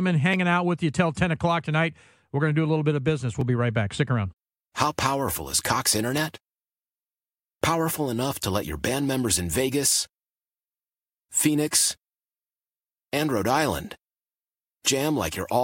hanging out with you till ten o'clock tonight. We're going to do a little bit of business. We'll be right back. Stick around. How powerful is Cox Internet? Powerful enough to let your band members in Vegas, Phoenix, and Rhode Island jam like you're all